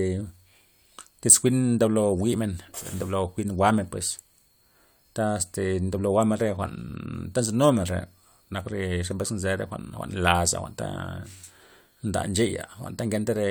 tiz jwi'n ndablo jwi'men ndablo jwi'n jwa'men pues ta este nablo jwa'men re jwa'n ta nzynumen rea, nak're zebesna' sea jwa'n jwa'n la'za jwa'n nda ncheya jwa'n tana ngenta re